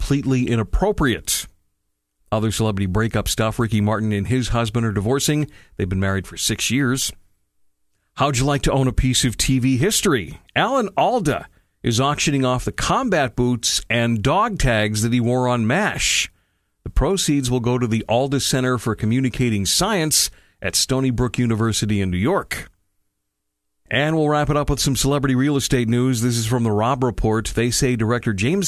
completely inappropriate. Other celebrity breakup stuff Ricky Martin and his husband are divorcing. They've been married for six years. How'd you like to own a piece of TV history? Alan Alda is auctioning off the combat boots and dog tags that he wore on MASH. The proceeds will go to the Alda Center for Communicating Science at Stony Brook University in New York. And we'll wrap it up with some celebrity real estate news. This is from the Robb Report. They say director James